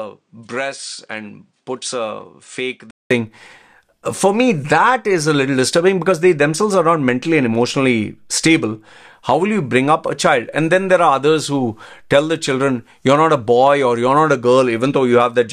breasts and puts a fake this thing. For me, that is a little disturbing because they themselves are not mentally and emotionally stable. How will you bring up a child? And then there are others who tell the children, you're not a boy or you're not a girl, even though you have that